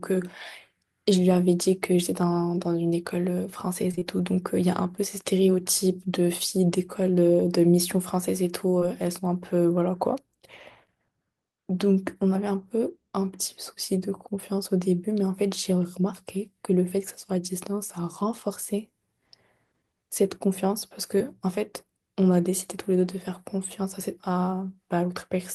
que je lui avais dit que j'étais dans, dans une école euh, française et tout. Donc euh, il y a un peu ces stéréotypes de filles d'école euh, de, mission française et tout. euh, elles sont un peu, voilà quoi. Donc on avait un peu un petit souci de confiance au début, mais en fait, j'ai remarqué que le fait que ça soit à distance, ça a renforcé cette confiance parce que en fait, on a décidé tous les deux de faire confiance à, cette, à bah, à l'autre personne.